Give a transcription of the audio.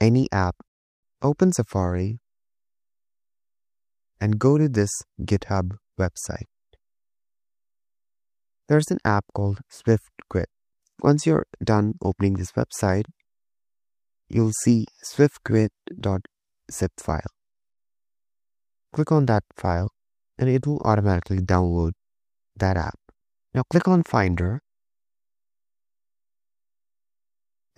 any app. Open Safari and go to this GitHub website. There's an app called Swift Quit. Once you're done opening this website, you'll see swiftquit.zip file click on that file and it will automatically download that app. Now click on Finder